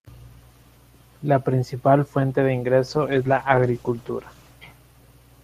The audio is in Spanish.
La principal fuente de ingreso es la agricultura.